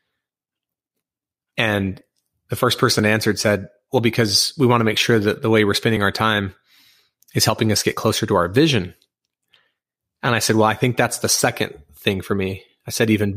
And the first person that answered said, well, because we want to make sure that the way we're spending our time is helping us get closer to our vision. And I said, well, I think that's the second thing for me I said even